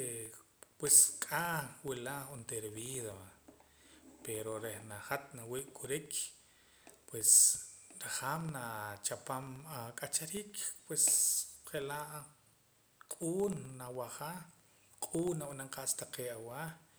pues k'aa wila onteera vida va pero reh hat nawii' kurik pues najaam naa chapam ak'achariik pues je'laa' q'uun nawaja q'uun nab'anam qa'sa taqee' awah